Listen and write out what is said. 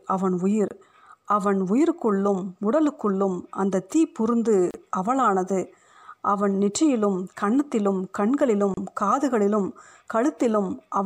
அவன் உயிர் அவன் உயிருக்குள்ளும் உடலுக்குள்ளும் அந்த தீ புருந்து அவளானது அவன் நெற்றியிலும் கன்னத்திலும் கண்களிலும் காதுகளிலும் கழுத்திலும்